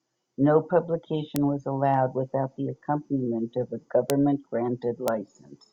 No publication was allowed without the accompaniment of a government-granted license.